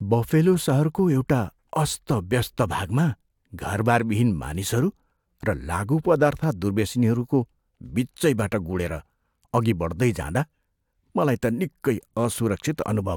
buffalo सहरको एउटा अस्तव्यस्त भागमा घरबारविहीन मानिसहरू र लागुपदार्थ दुर्व्यसनीहरूको बिचैबाट गुडेर अघि बढ्दै जाँदा मलाई त निकै असुरक्षित अनुभव